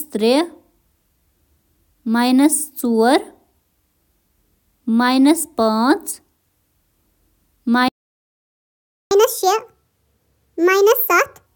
ترٛے، مانوس ژور، مانوس پانٛژ، مانوس شے، مانوس ستھ ،